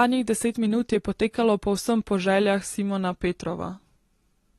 Zadnjih deset minut je potekalo povsem po željah Simona Petrova.